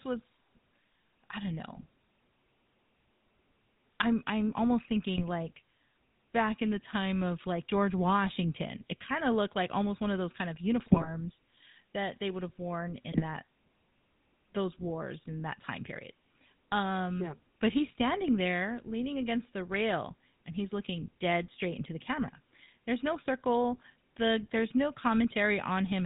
was, I don't know. I'm I'm almost thinking like back in the time of like George Washington. It kind of looked like almost one of those kind of uniforms that they would have worn in that those wars in that time period. Um, yeah. But he's standing there leaning against the rail and he's looking dead straight into the camera. There's no circle. The there's no commentary on him